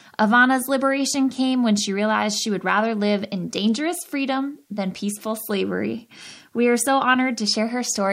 Ivana's liberation came when she realized she would rather live in dangerous freedom than peaceful slavery. We are so honored to share her story